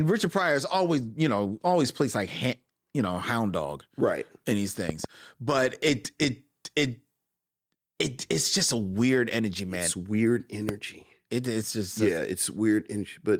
Richard Pryor is always, you know, always plays like you know hound dog, right, in these things. But it it it it, it's just a weird energy, man. It's weird energy. It, it's just yeah, a, it's weird energy. But